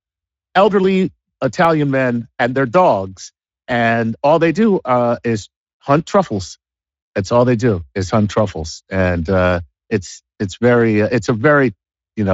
elderly Italian men and their dogs, and all they do uh, is hunt truffles. That's all they do is hunt truffles, and uh, it's it's very uh, it's a very you know